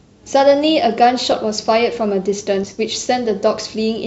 suddenly a gun shot was fired from a distance which sent the dogs fleeing